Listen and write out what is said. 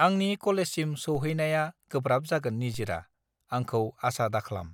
आंनि कलेज सिम सौहैनाया गोब्राब जागोन निजिरा आंखौ आसा दाख्लाम